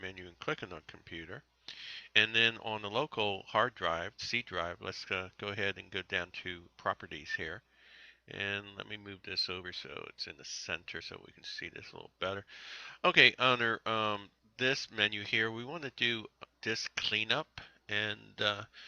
menu and clicking on computer. And then on the local hard drive, C drive, let's uh, go ahead and go down to properties here. And let me move this over so it's in the center so we can see this a little better. Okay, under um, this menu here, we want to do disk cleanup. And uh,